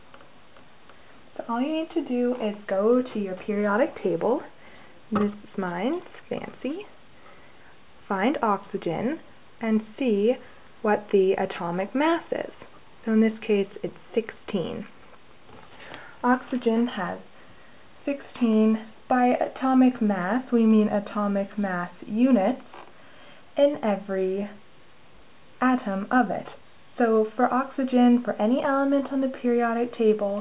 So all you need to do is go to your periodic table. This is mine, it's fancy. Find oxygen and see what the atomic mass is. So in this case, it's 16. Oxygen has 16. By atomic mass, we mean atomic mass units in every atom of it. So for oxygen, for any element on the periodic table,